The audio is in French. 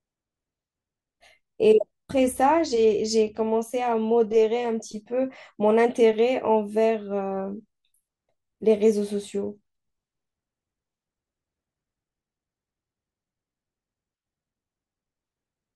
Et après ça, j'ai, j'ai commencé à modérer un petit peu mon intérêt envers euh, les réseaux sociaux.